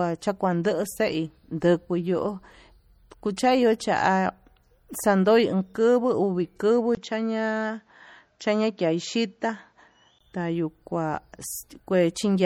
chakua kandui xeí yuku yuu kuchayo cha'a xandoi uu kuvu unikuvu cháña chaña kaixhitá, yayuu kua kuei chinakui